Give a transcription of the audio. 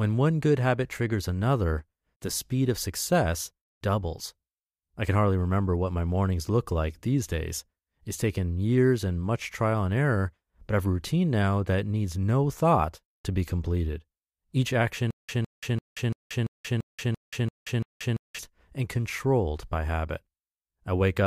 When one good habit triggers another, the speed of success doubles. I can hardly remember what my mornings look like these days. It's taken years and much trial and error, but I have a routine now that needs no thought to be completed. Each action and controlled by habit. I wake